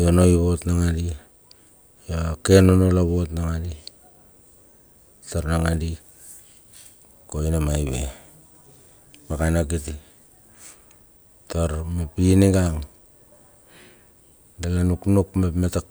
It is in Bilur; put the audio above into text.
iono ivot nangandi a ken onno lavet nangandi, tar nangandi koina maive. A pakana kiti. tar i ninga dala nuknuk mep ta